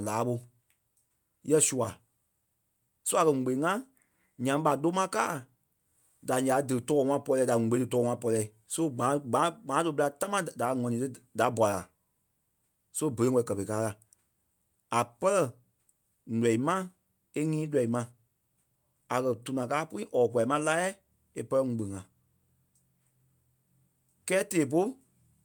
laa ɓo yɛ sua. So a kɛ̀ ŋugbe-ŋa nyaŋ ɓa loma káa da nyaa dí tɔɔ ma pɔriɛ̂ɛ da ŋugbe dí tɔɔ ma pɔriɛ̂ɛ so gbaaŋ- gbana- gbana tóo ɓela tamaa da- da ŋ̀ɔni tí da bɔra. So bere wɔ̀ kɛ pere káa la. A pɛlɛ nɔii ma e nyii lɔii ma. A kɛ̀ tuna káa pui or kwaa ma láɣɛɛ e pɛlɛ ŋugbe-ŋa. Kɛɛ tɛɛ bôlu